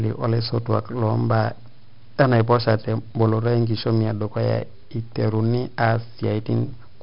olaisotuak loombaa enaiposha teboloto enkishomi edukuya eiteruni aas siatin